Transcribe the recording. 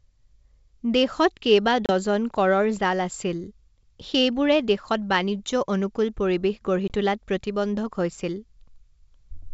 দেশত কেইবা ডজন কৰৰ জাল আছিল, সেইবোৰে দেশত বাণিজ্যঅনুকূল পৰিৱেশ গঢ়ি তোলাত প্ৰতিবন্ধক হৈছিল।